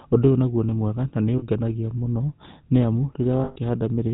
Ũndũ ũyũ naguo nĩmwega, na nĩũngenagia mũno, nĩamu, rĩrĩa wakĩhanda mĩrĩo